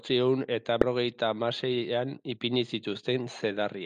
zortziehun eta berrogeita hamaseian ipini zituzten zedarriak.